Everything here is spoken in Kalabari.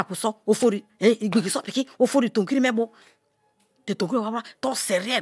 so ofori igbigi so piki ofori tomikiri me bo te tomikiri me bo wa toruserie,